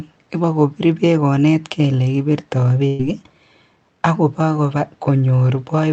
ibakonetkee elekibirto beek ii akobaa konyor